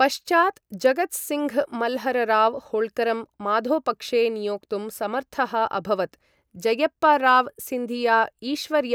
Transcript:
पश्चात्, जगत् सिङ्घ्, मल्हरराव् होळ्करं माधोपक्षे नियोक्तुं समर्थः अभवत्, जयप्पाराव् सिन्धिया ईश्वर्याः